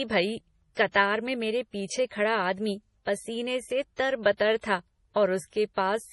भई! कतार में मेरे पीछे खड़ा आदमी पसीने से तर बतर था और उसके पास